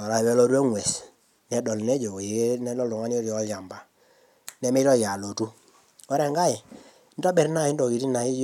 ore ake pelotu eng'ues neijo ee weelde oltung'ani otii olchamba, nemeitoki alotu. Ore enkai, intobir naaji oltung'ani intokitoin naijo,